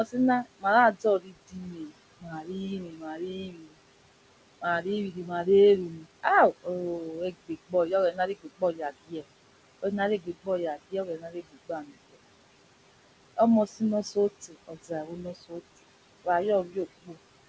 Olomoshina mara za'o rich mel mari iwiri mari iwiri mare erumi egbe boya oghena regbeyo ghe oghena regbegba oya ghue oghena regbe gba a amin ghe omoshi no sose oza' oh lososeh. Khayo yokpo